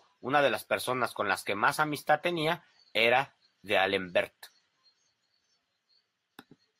una de las personas con la que más amistad tenía era D'Alembert.